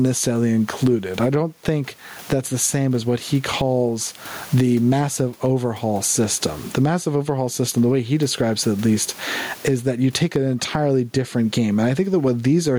necessarily included. I don't think that's the same as what he calls the massive overhaul system. The massive overhaul system, the way he describes it at least, is that you take an entirely different game. And I think that what these are